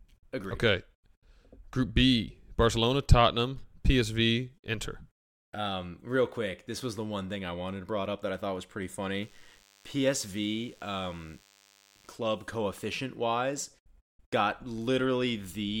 agree. Okay. Group B: Barcelona, Tottenham, PSV, Inter. Um, real quick, this was the one thing I wanted brought up that I thought was pretty funny. PSV, um, club coefficient wise, got literally the